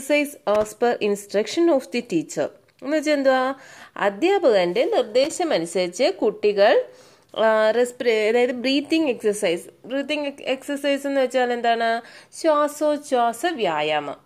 exercise as per instruction of the teacher എന്ന് വെച്ചാൽ എന്തുവാ അധ്യാപകൻ്റെ നിർദ്ദേശമനുസരിച്ച് കുട്ടികൾ റെസ്പിറേ അതായത് ബ്രീത്തിങ് എക്സസൈസ് ബ്രീത്തിങ് എക്സസൈസ് എന്ന് വെച്ചാൽ എന്താണ് ശ്വാസോച്ഛ്വാസ വ്യായാമം